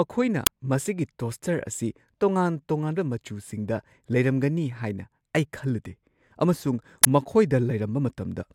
ꯃꯈꯣꯏꯅ ꯃꯁꯤꯒꯤ ꯇꯣꯁꯇꯔ ꯑꯁꯤ ꯇꯣꯉꯥꯟ-ꯇꯣꯉꯥꯟꯕ ꯃꯆꯨꯁꯤꯡꯗ ꯂꯩꯔꯝꯒꯅꯤ ꯍꯥꯏꯅ ꯑꯩ ꯈꯜꯂꯨꯗꯦ ꯑꯃꯁꯨꯡ ꯃꯈꯣꯏꯗ ꯂꯩꯔꯝꯕ ꯃꯇꯝꯗ